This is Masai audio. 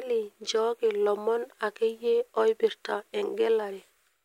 nchooki lomon akeyie oipirta egelare